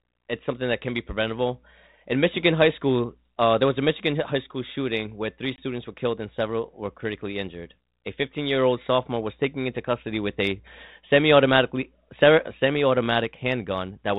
it's something that can be preventable. In Michigan high school, uh, there was a Michigan high school shooting where three students were killed and several were critically injured. A 15-year-old sophomore was taken into custody with a semi-automatically semi-automatic handgun that